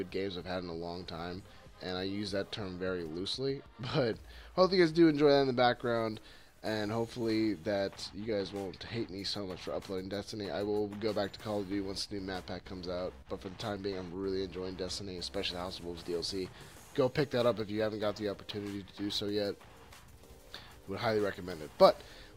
games I've had in a long time and I use that term very loosely. But hopefully you guys do enjoy that in the background, and hopefully that you guys won't hate me so much for uploading Destiny. I will go back to Call of Duty once the new map pack comes out, but for the time being, I'm really enjoying Destiny, especially House of Wolves DLC. Go pick that up if you haven't got the opportunity to do so yet. Would highly recommend it. But